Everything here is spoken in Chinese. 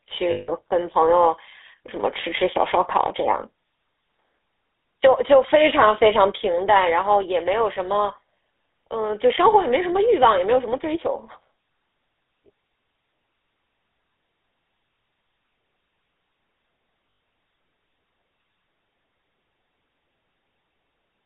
去跟朋友什么吃吃小烧烤这样。就就非常非常平淡，然后也没有什么，嗯，对生活也没什么欲望，也没有什么追求。